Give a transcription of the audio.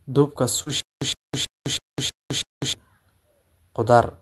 Duubka Sushi khudaar,